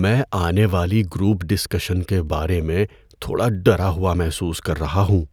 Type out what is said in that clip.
میں آنے والی گروپ ڈسکشن کے بارے میں تھوڑا ڈرا ہوا محسوس کر رہا ہوں۔